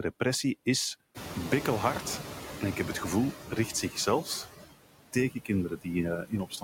repressie is bikkelhard. En ik heb het gevoel, richt zich zelfs tegen kinderen die eh, in opstand